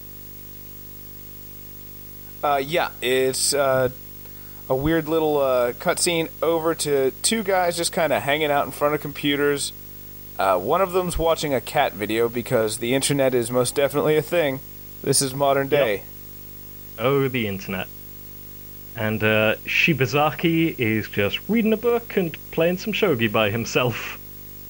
Uh, yeah, it's uh, a weird little uh, cutscene over to two guys just kind of hanging out in front of computers. one of them's watching a cat video because the internet is most definitely a thing. This is modern day. Yep. Oh, the internet. And uh, Shibazaki is just reading a book and playing some shogi by himself.